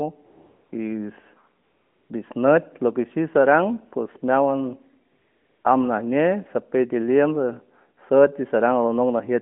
y disnüt lo que si saran pos meawan am najñe sapiet tiliem sut saran lonok najiet